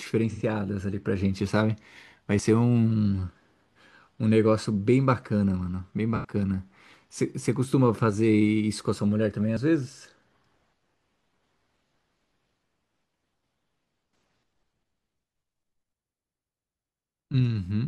diferenciadas ali pra gente, sabe? Vai ser um, Um negócio bem bacana, mano. Bem bacana. Você costuma fazer isso com a sua mulher também, às vezes? Uhum.